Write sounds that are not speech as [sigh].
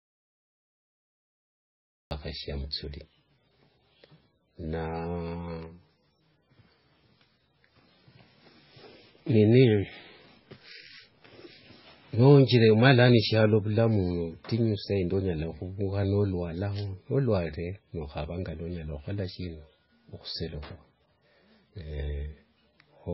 vwakhashia muthuri [hesitation] nowonjeremo shialo vulamu ni vutinyu isa indi onyala okhuvukha nolwalakho, noliarire nokhava ngilua onyala onyala khukhola shina okhusirikhwa kho